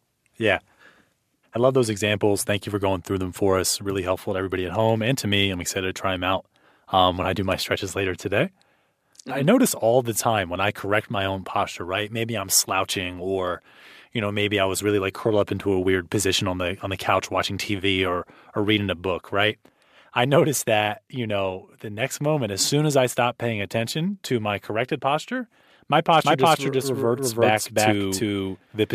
Yeah. I love those examples. Thank you for going through them for us. Really helpful to everybody at home and to me. I'm excited to try them out um, when I do my stretches later today. I mm-hmm. notice all the time when I correct my own posture, right? Maybe I'm slouching or you know maybe I was really like curled up into a weird position on the on the couch watching TV or or reading a book, right? I notice that, you know, the next moment as soon as I stop paying attention to my corrected posture, my posture just re- reverts back to the